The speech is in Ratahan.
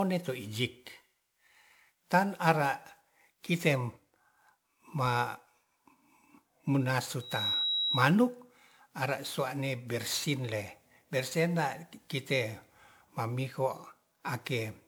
one to ijik tan ara kite ma munasuta manuk ara sua'ne bersih le bersih nda kite mamiho ake